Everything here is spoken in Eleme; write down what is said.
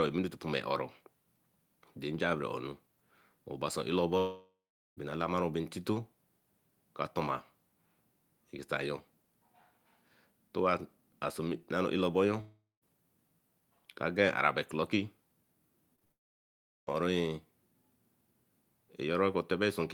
dre o base elabor ba nasarun bun intito ka torma intayo. Tora nanuelaboyo oka are araba clocki onre ke tebe intite